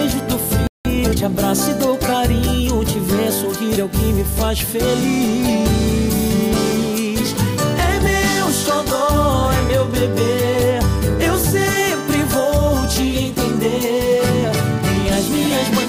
te abraço e dou carinho Te ver sorrir é o que me faz feliz É meu xodó, é meu bebê Eu sempre vou te entender E as minhas